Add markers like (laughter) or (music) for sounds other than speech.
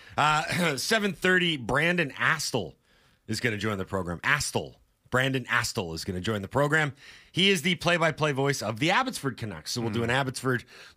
Uh, (clears throat) seven thirty. Brandon Astle is going to join the program. Astle. Brandon Astle is going to join the program. He is the play-by-play voice of the Abbotsford Canucks. So we'll mm. do hmm. an Abbotsford